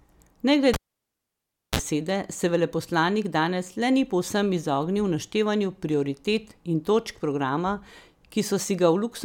Ne glede besede se veleposlanik danes le ni povsem izognil naštevanju prioritet in točk programa, ki so si ga v